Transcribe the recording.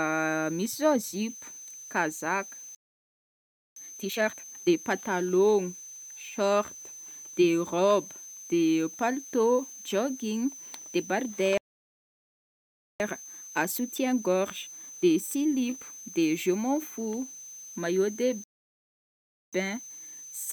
misy zao zipo, kazaka, tee shirt, de patalôgno, short, de robe, de paltô, jogging, debardaira, soutien gorge, de silipo, de je m'en fous, maillot de bain,